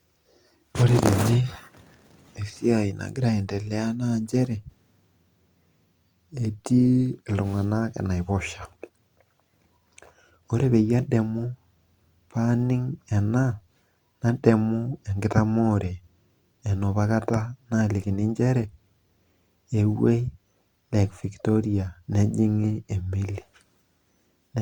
Ore esiai nagira aendelea tene naa nchere ,etii iltunganak enaiposha ,ore pee adol ena nadamu enkitamoore enapakata alikini nchere ,epuo lake Victoria nejingi emeli